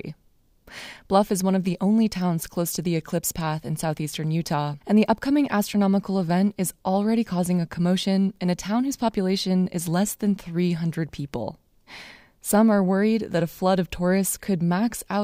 Bluff is one of the only towns close to the eclipse path in southeastern Utah, and the upcoming astronomical event is already causing a commotion in a town whose population is less than 300 people. Some are worried that a flood of tourists could max out